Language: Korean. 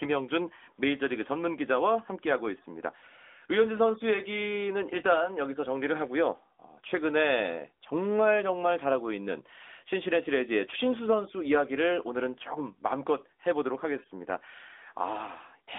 김형준 메이저리그 전문 기자와 함께하고 있습니다. 류현진 선수 얘기는 일단 여기서 정리를 하고요. 어, 최근에 정말 정말 잘하고 있는 신시내티 레지의 추신수 선수 이야기를 오늘은 조금 마음껏 해보도록 하겠습니다. 아,